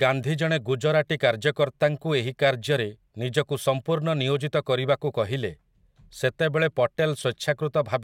ଗାନ୍ଧୀ ଜଣେ ଗୁଜରାଟୀ କାର୍ଯ୍ୟକର୍ତ୍ତାଙ୍କୁ ଏହି କାର୍ଯ୍ୟରେ ନିଜକୁ ସମ୍ପୂର୍ଣ୍ଣ ନିୟୋଜିତ କରିବାକୁ କହିଲେ, ସେତେବେଳେ ପଟେଲ ସ୍ୱେଚ୍ଛାକୃତ ଭାବେ